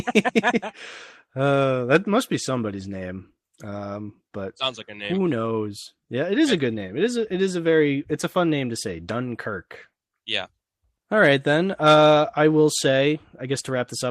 uh, that must be somebody's name. Um, but sounds like a name. Who knows? Yeah, it is a good name. It is. A, it is a very. It's a fun name to say, Dunkirk. Yeah. All right then. Uh, I will say, I guess to wrap this up,